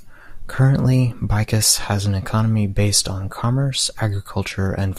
Currently, Bicas has an economy based on commerce, agriculture and